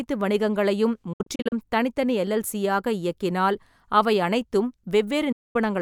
வணிகங்களையும் முற்றிலும் தனித்தனி எல்.எல்.சி.யாக இயக்கினால், அவை அனைத்தும் வெவ்வேறு நிறுவனங்களாகக்